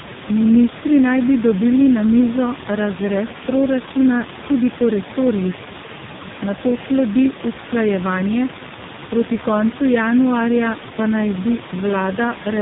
Ministri naj bi dobili na mizo razrez proračuna tudi po resorjih, nato sledi usklajevanje, proti koncu januarja pa naj bi vlada